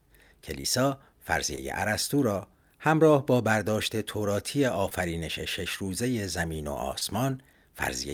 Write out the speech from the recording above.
کلیسا فرضیه ارسطو را همراه با برداشت توراتی آفرینش شش روزه زمین و آسمان فرضیه